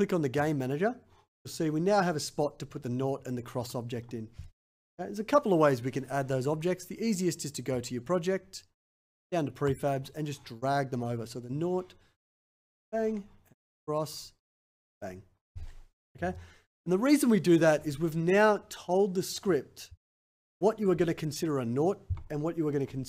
on the game manager, see we now have a spot to put the naught and the cross object in. Now, uh, there's a couple of ways we can add those objects. The easiest is to go to your project, down to prefabs, and just drag them over. So the naught, bang, cross, bang. Okay? And the reason we do that is we've now told the script what you are going to consider a naught and what you are going to